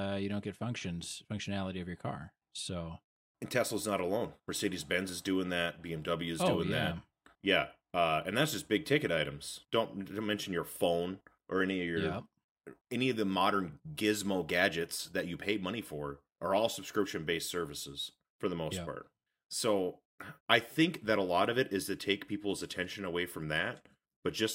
you don't get functions functionality of your car. So and Tesla's not alone. Mercedes Benz is doing that. BMW is oh, doing yeah. that. Yeah, uh, and that's just big ticket items. Don't, don't mention your phone or any of your yep. any of the modern gizmo gadgets that you pay money for are all subscription based services for the most yep. part. So I think that a lot of it is to take people's attention away from that. But just